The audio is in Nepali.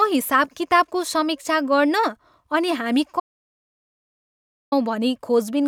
हिसाबकिताबको समीक्षा गर्न अनि हामी भनी खोजबिन